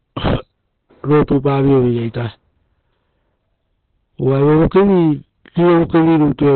Tokipaveira, uvare taraipavieita oisio riroto vovokiaro oaia variripavioveira. Uva evo vokivi riro vokivi rutu